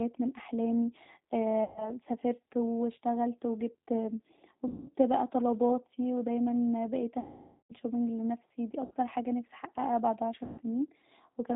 حاجات من احلامي ااا سافرت واشتغلت وجبت وجبت بقي طلباتي ودايما بقيت شوبنج لنفسي بس دي اكتر حاجه نفسي احققها بعد عشر سنين وكان